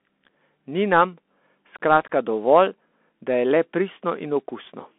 Ni nam, skratka, dovolj, da je le pristno in okusno.